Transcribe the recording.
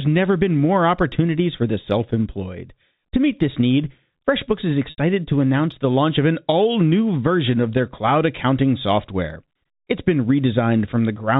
never been more opportunities for the self employed. To meet this need, FreshBooks is excited to announce the launch of an all new version of their cloud accounting software. It's been redesigned from the ground